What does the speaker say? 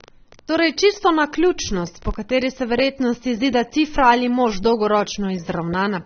Torej čisto naključnost, po kateri se verjetnost izida cifra ali mož dolgoročno izravna na